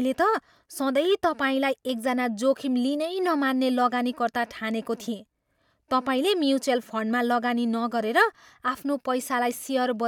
त सधैँ तपाईँलाई एकजना जोखिम लिनै नमान्ने लगानीकर्ता ठानेको थिएँ। तपाईँले म्युचुअल फन्डमा लगानी नगरेर आफ्नो पैसालाई सेयर